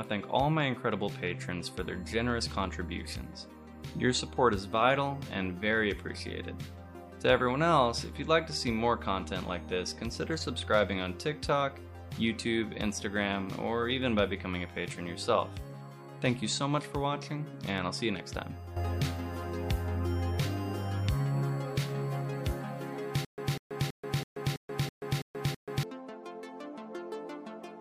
to thank all my incredible patrons for their generous contributions. Your support is vital and very appreciated. To everyone else, if you'd like to see more content like this, consider subscribing on TikTok, YouTube, Instagram, or even by becoming a patron yourself. Thank you so much for watching, and I'll see you next time.